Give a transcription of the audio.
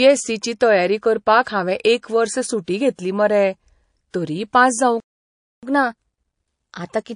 S. C. ची तयारी करपाक हांवें एक वर्स सुटी घेतली मरे, तरीय पास जावंक ना. आतां